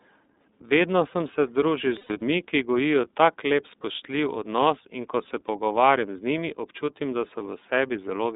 Vedno sem se družil z ljudmi, ki gojijo tak lep, spoštljiv odnos, in ko se pogovarjam z njimi, občutim, da so v sebi zelo